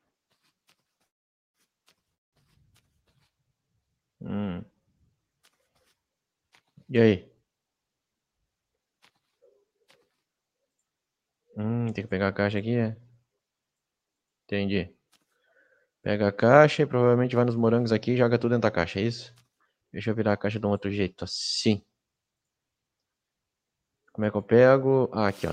Hum. E aí? Hum, tem que pegar a caixa aqui, é? Entendi. Pega a caixa e provavelmente vai nos morangos aqui e joga tudo dentro da caixa, é isso? Deixa eu virar a caixa de um outro jeito, assim. Como é que eu pego? Ah, aqui ó,